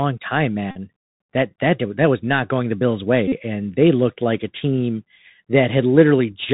long time, man, that that that was not going the Bills' way, and they looked like a team that had literally